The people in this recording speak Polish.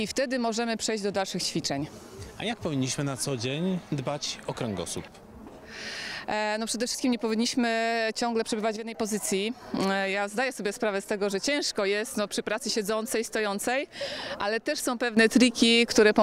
i wtedy możemy przejść do dalszych ćwiczeń. A jak powinniśmy na co dzień dbać o kręgosłup? E, no przede wszystkim nie powinniśmy ciągle przebywać w jednej pozycji. E, ja zdaję sobie sprawę z tego, że ciężko jest no, przy pracy siedzącej, stojącej, ale też są pewne triki, które